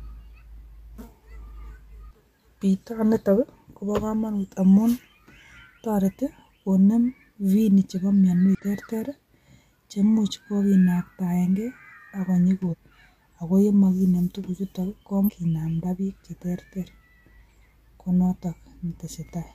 Bitonitok koboo komonut amun toretii koneem ainaisiek chebo mionwek cheterter i cheimuch kokinaamdagee okonyii ako yemokineem tukuuchutook komuch kinamda biik che terter. Konotok tesetai